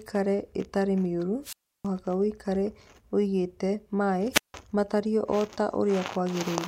ĩikare ĩtarĩ mĩũru, mũhaka ũikare ũigĩte maĩ matariĩ o ta ũrĩa kwagĩrĩire.